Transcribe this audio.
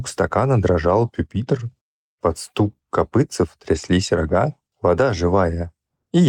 стакана дрожал пюпитр, под стук копытцев тряслись рога, вода живая, и